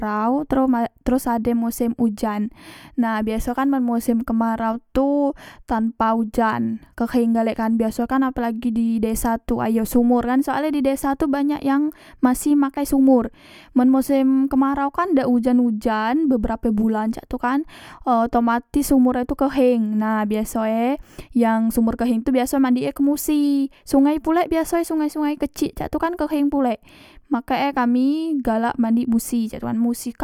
teros ade mosem ujan nah biaso kan men mosem kemarau tu tanpa ujan keheng galek kan biasoe kan apelagi di desa tu ayo sumur kan soale di desa tu banyak yang masih makai sumur men mosem kemarau kan dak ujan ujan beberape bulan cak tu kan e otomatis sumur e tu keheng nah biasoe yang sumur keheng tu mandik e ke musi sungai pulek biaso e sungai sungai kecik cak tu kan keheng pulek makek e kami galak mandi musi cek tu kan musi